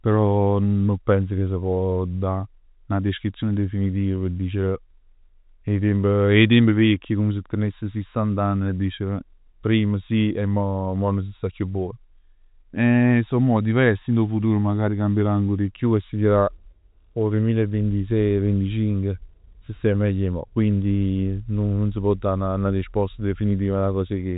Però nun penso che s' pò da 'na descrizione definitiva p' dicere, 'e tiemp, 'e tiemp viecchie come si teness sissant'anni p' dicere prima sì e mo, mo nun si sta chiù buon. è diverso, magari dint' 'o futuro cambierà ancora 'e chiù e si dirà 'o duemilaevintisej, e vinticinc si sta meglio 'e mo. Quindi nun s' pò da 'na risposta definitiva a 'na cosa 'e